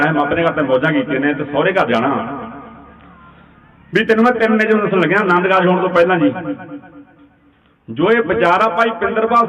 ਹੈ ਮਾਪਿਆਂ ਦੇ ਘਰ ਤੇ ਮੋਜਾਂ ਕੀਤੀਆਂ ਨੇ ਤੇ ਸਹੁਰੇ ਘਰ ਜਾਣਾ ਵੀ ਤੈਨੂੰ ਮੈਂ ਤਿੰਨ ਨੇ ਜਦੋਂ ਦੱਸਣ ਲੱਗਿਆ ਆਨੰਦ ਕਾਰਜ ਹੋਣ ਤੋਂ ਪਹਿਲਾਂ ਜੀ ਜੋ ਇਹ ਵਿਚਾਰਾ ਭਾਈ ਪਿੰਦਰਪਾਲ